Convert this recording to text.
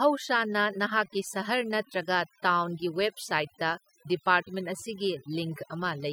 ꯃꯍꯧꯁꯥꯅ, ꯅꯍꯥꯛꯀꯤ ꯁꯍꯔ ꯅꯠꯇ꯭ꯔꯒ ꯇꯥꯎꯟꯒꯤ ꯋꯦꯕꯁꯥꯏꯠꯇ ꯗꯤꯄꯥꯔꯠꯃꯦꯟꯠ ꯑꯁꯤꯒꯤ ꯂꯤꯡꯛ ꯑꯃ